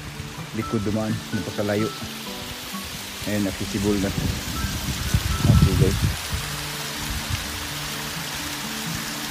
likod dumaan napakalayo ayun accessible na okay guys